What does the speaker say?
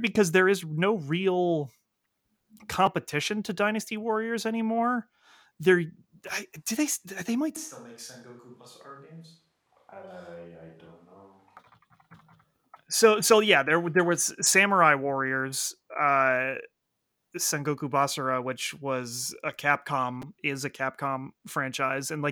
because there is no real competition to Dynasty Warriors anymore. There, do they? They might still make Sengoku Basara games. Uh, that I I don't know. So so yeah, there there was Samurai Warriors, uh, Sengoku Basara, which was a Capcom is a Capcom franchise, and like